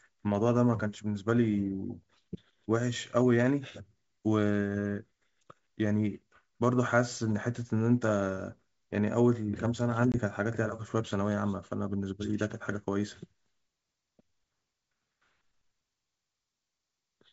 ده ما كانش بالنسبة لي وحش أوي يعني يعني برضه حاسس ان حته ان انت يعني اول كام سنه عندي كانت حاجات ليها علاقه شويه بثانويه عامه فانا بالنسبه لي ده كانت حاجه كويسه